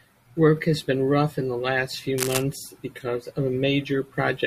Work has been rough in the last few months because of a major project